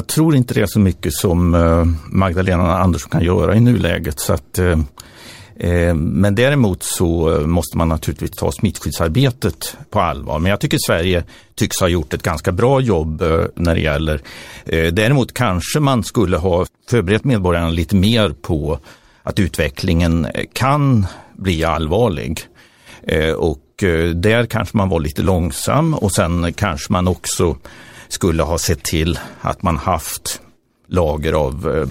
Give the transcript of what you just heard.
tror inte det är så mycket som eh, Magdalena Andersson kan göra i nuläget. Så att, eh, eh, men däremot så måste man naturligtvis ta smittskyddsarbetet på allvar. Men jag tycker Sverige tycks ha gjort ett ganska bra jobb när det gäller. däremot kanske man skulle ha förberett medborgarna lite mer på att utvecklingen kan bli allvarlig. Och och eh, där kanske man var lite långsam och sen kanske man också skulle ha sett till att man haft lager av